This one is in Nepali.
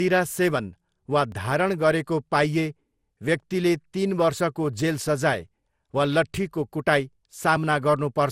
सेवन वा धारण गरेको पाइए व्यक्तिले तिन वर्षको जेल सजाय वा लट्ठीको कुटाइ सामना गर्नुपर्छ।